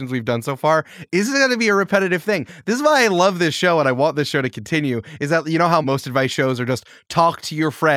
we've done so far. Is it going to be a repetitive thing? This is why I love this show and I want this show to continue. Is that, you know, how most advice shows are just talk to your friend,